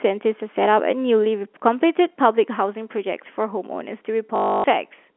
centres set up at newly completed public housing projects for home owners to report defects